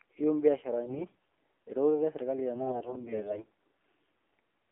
Keyie mbiashari eretoto e serkali tenakata olmeitai.